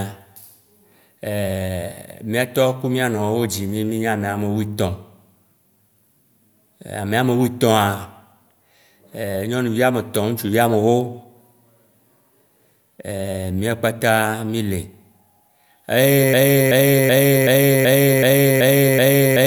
mìatɔ ku mìanɔwo wo dzi mì mìnyi mìame ame wuietɔ̃. Ame ame wuietɔ̃a, nyɔnuvi ame etɔ̃, ŋtsuvi ame ewo, mìa kpata mì li. Eye